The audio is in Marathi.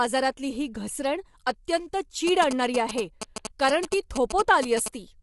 बाजारातली ही घसरण अत्यंत चीड आणणारी आहे, कारण ती थोपवता आली असती.